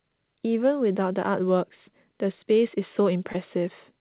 even without the artworks the space is so impressive